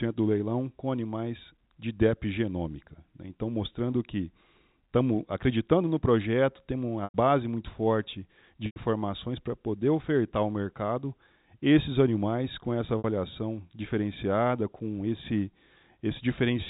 do leilão com animais de DEP genômica. Né? Então, mostrando que estamos acreditando no projeto, temos uma base muito forte de informações para poder ofertar ao mercado esses animais com essa avaliação diferenciada, com esse, esse diferencial